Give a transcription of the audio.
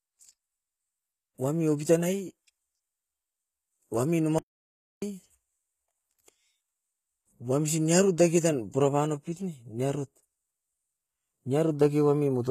wami opitan nai wamin nomagut indae wamsin niaru dake tan purapan opit'ne niarut. Niarut dake wami